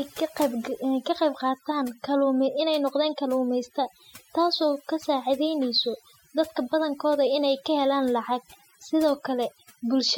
ee notan kalumesata tas oo kasacidhetneso lacag sithokale bulshada